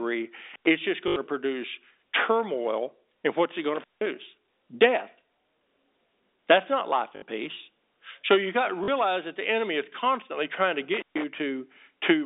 it's just going to produce turmoil. And what's it going produce? Death. That's not life and peace. So you got to realize that the enemy is constantly trying to get to, to